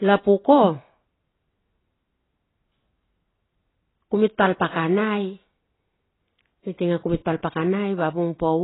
Lopuko kumitpa alpakanai. Mitinge kumit pa al pakanai va vungpauk.